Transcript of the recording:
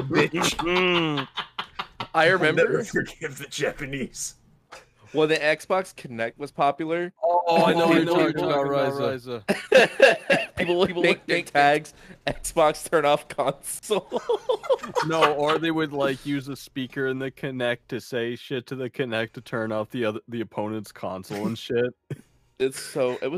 a bitch. I remember. never forgive the Japanese. When the Xbox Kinect was popular. Oh, I know people, what you're talking about, Riza. people would make their tags Xbox turn off console. no, or they would like use a speaker in the Kinect to say shit to the Kinect to turn off the other the opponent's console and shit. It's so it was